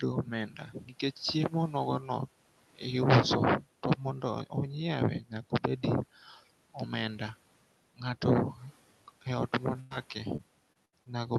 omenda nikech chiemo nogono iuso to mondo onyiewe nyakobedgi omenda.Ng'ato eot modake nego